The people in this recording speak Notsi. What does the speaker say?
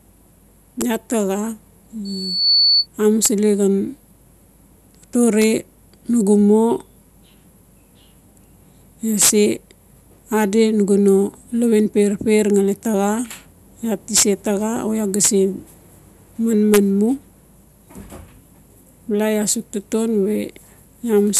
Iaa taxa amusili xan totore nugu mo iaa se adi nugu no lawin perper ngali taxa iaa tise taxa o iaa gase manman mu bala iaa suk taton we iaa